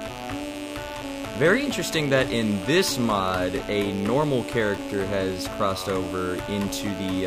Very interesting that in this mod, a normal character has crossed over into the